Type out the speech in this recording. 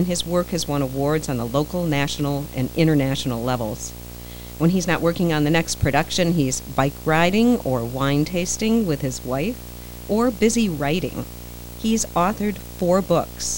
his work has won awards on the local, national, and international levels. When he's not working on the next production, he's bike riding or wine tasting with his wife or busy writing. He's authored four books